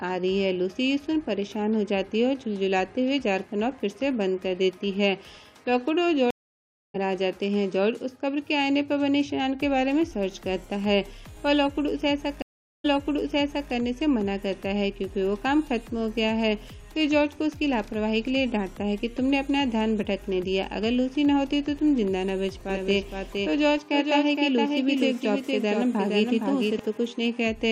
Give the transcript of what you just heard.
आ रही है लूसी ये सुन परेशान हो जाती है और झुलझुलाते हुए जारखनौब फिर से बंद कर देती है लॉकवुड और जॉर्ज आ जाते हैं जॉर्ज उस कब्र के आईने पर बने स्नान के बारे में सर्च करता है और लॉकवुड उसे ऐसा करने से मना करता है क्योंकि वो काम खत्म हो गया है फिर जॉर्ज को उसकी लापरवाही के लिए डांटता है कि तुमने अपना ध्यान भटकने दिया अगर लूसी ना होती तो तुम जिंदा ना बच पाते तो जॉर्ज कहता है कि लूसी भी तो एक जॉब के दौरान भागी थी तुम उसे तो कुछ नहीं कहते